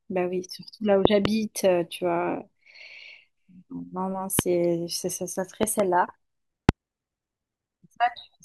bah oui, surtout là où j'habite, euh, tu vois. Non, non, c'est, c'est- ça, ça serait celle-là. Ça, tu fais